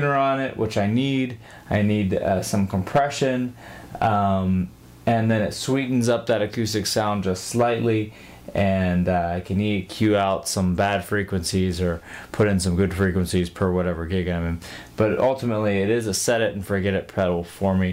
on it, which I need. I need uh, some compression. Um, and then it sweetens up that acoustic sound just slightly and uh, I can EQ out some bad frequencies or put in some good frequencies per whatever gig I'm in. But ultimately, it is a set it and forget it pedal for me.